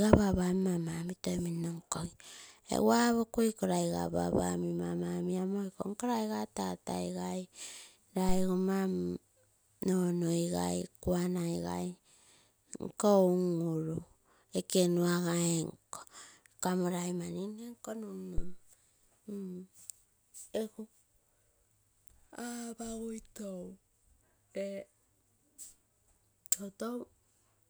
papa omi toi mino nkogim ega apokui iko raiga papa omi mama omi, raigu tatai gai, laigoma nnonoi gai kuanai gai iko uruuru ekenoagai nko kamo lai mani, lenko nun-nun, egu apagui tou lee toutou.